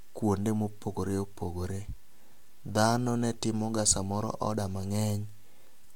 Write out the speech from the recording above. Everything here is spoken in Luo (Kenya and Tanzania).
kuonde mopogore opogore . Dhano ne timo ga samoro order mang'eny